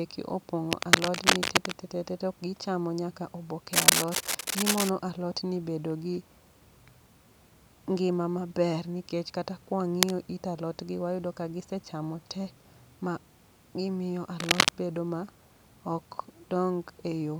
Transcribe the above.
eki opong'o alodni te te te te, gichamo nyaka oboke alot. Gimono alotni bedo gi ngima maber, nikech kata kwang'iyo it alotgi wayudo ka gisechamo te ma gimiyo alot bedo ma ok dong e yo